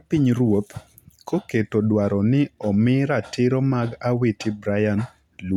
Pinyruoth, koketo dwaro ni omi ratiro mag Awiti Brian